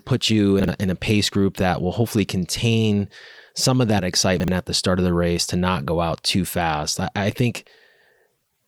put you in a, in a pace group that will hopefully contain some of that excitement at the start of the race to not go out too fast. I, I think